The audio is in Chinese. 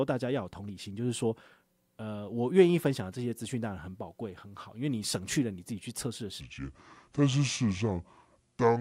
候大家要有同理心，就是说，呃，我愿意分享的这些资讯当然很宝贵、很好，因为你省去了你自己去测试的时间。但是事实上，当